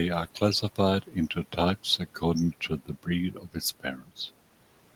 are classified into types according to the breed of its parents.